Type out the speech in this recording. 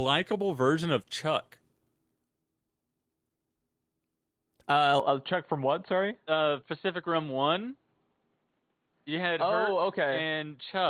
likable version of Chuck. Uh, a check from what? Sorry, uh, Pacific Rim One. You had oh, Herc okay, and Chuck,